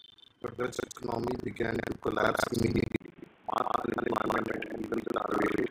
The Dutch economy began to collapse immediately: mass unemployment and even starvation